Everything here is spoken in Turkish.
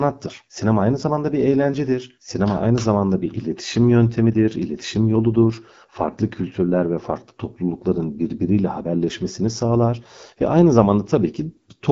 sanattır. Sinema aynı zamanda bir eğlencedir. Sinema aynı zamanda bir iletişim yöntemidir, iletişim yoludur. Farklı kültürler ve farklı toplulukların birbiriyle haberleşmesini sağlar ve aynı zamanda tabii ki